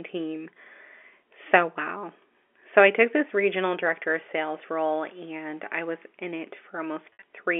team so well. So I took this regional director of sales role and I was in it for almost three